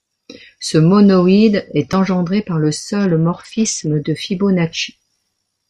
Ce monoïde est engendré par le seul morphisme de Fibonacci.